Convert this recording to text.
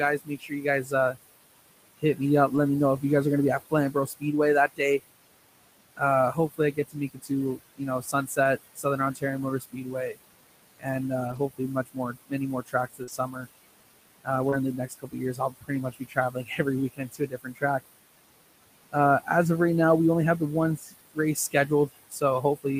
guys, make sure you guys uh, hit me up. Let me know if you guys are going to be at Flamborough Speedway that day. Uh, hopefully I get to make it to you know Sunset Southern Ontario Motor Speedway, and uh, hopefully much more, many more tracks this summer. Uh, where in the next couple years, I'll pretty much be traveling every weekend to a different track. Uh, as of right now, we only have the one race scheduled, so hopefully uh,